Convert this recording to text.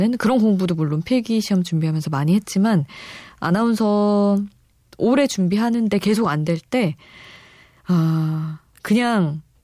그런 공부도 물론 필기 시험 준비하면서 많이 했지만 아나운서 오래 준비하는데 계속 안 될때 아, 그냥